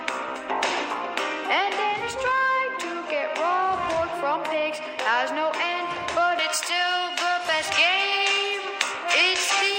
And then it's trying to get raw pork from pigs has no end, but it's still the best game.